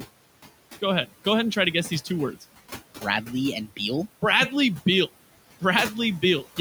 Go ahead. Go ahead and try to guess these two words Bradley and Beal. Bradley Beal. Bradley Beal.